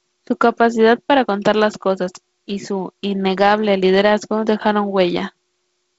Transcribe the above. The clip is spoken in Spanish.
Su capacidad para contar las cosas y su innegable liderazgo dejaron huella.